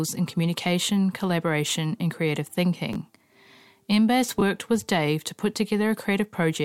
in communication, collaboration, and creative thinking. MBAS worked with Dave to put together a creative project